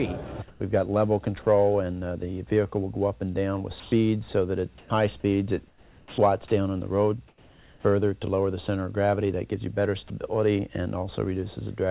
We've got level control and uh, the vehicle will go up and down with speed so that at high speeds it squats down on the road further to lower the center of gravity. That gives you better stability and also reduces the drag